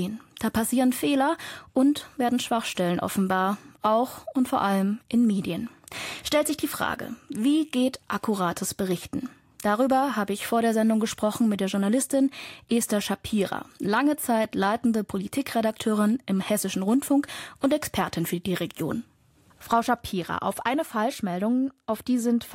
gehen. Da passieren Fehler und werden Schwachstellen offenbar, auch und vor allem in Medien stellt sich die Frage, wie geht akkurates Berichten? Darüber habe ich vor der Sendung gesprochen mit der Journalistin Esther Shapira, lange Zeit leitende Politikredakteurin im Hessischen Rundfunk und Expertin für die Region. Frau Shapira, auf eine Falschmeldung, auf die sind